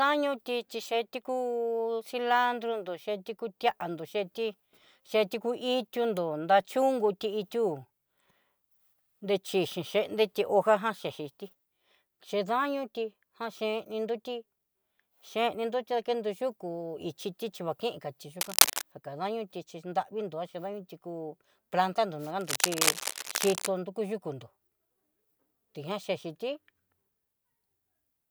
Chedaño ti chí cheti kú cilandro nró cheti kutiándo cheti, cheti kuindonró nrochon kuti itiu'u, nrexhi chí yendetí hoja jan xhetí, xhedañoti jan chen ni nrutí, chendinruti dakendo yukú ichiti chí vaken kachí yukan jaká daño tí ndavindó xhí kú planta no nrando chí xhitonró kuyú nró tá ñá chexhití.